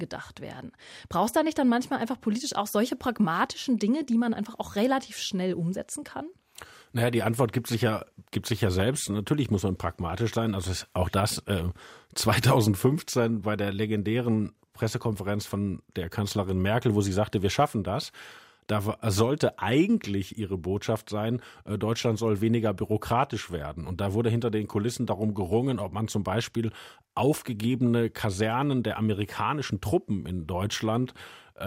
angedacht werden. Brauchst du da nicht dann manchmal einfach politisch auch solche pragmatischen Dinge, die man einfach auch relativ schnell umsetzen kann? Naja, die Antwort gibt sich ja, gibt sich ja selbst. Natürlich muss man pragmatisch sein. Also auch das äh, 2015 bei der legendären Pressekonferenz von der Kanzlerin Merkel, wo sie sagte, wir schaffen das, da sollte eigentlich ihre Botschaft sein, äh, Deutschland soll weniger bürokratisch werden. Und da wurde hinter den Kulissen darum gerungen, ob man zum Beispiel aufgegebene Kasernen der amerikanischen Truppen in Deutschland